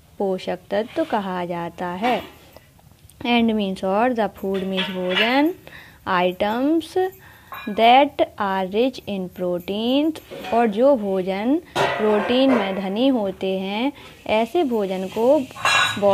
पोषक तत्व तो कहा जाता है एंड मीन्स और द फूड मीन्स भोजन items that are rich in protein और जो भोजन प्रोटीन में धनी होते हैं ऐसे भोजन को